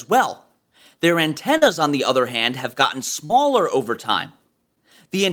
well. Their antennas, on the other hand, have gotten smaller over time. The